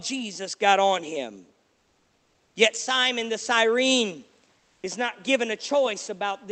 Jesus got on him. Yet Simon the Cyrene is not given a choice about